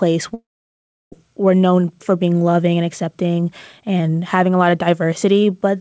place we're known for being loving and accepting and having a lot of diversity, but